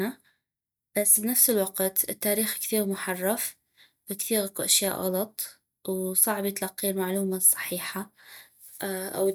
بس بنفس الوقت التاريخ كثيغ محرف كثيغ اكو اشياء غلط وصعبي تلقي المعلومة الصحيحة او